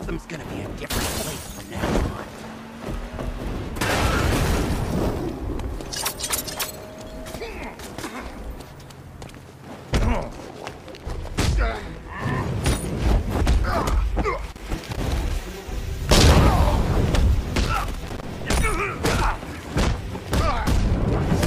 gonna be a different place.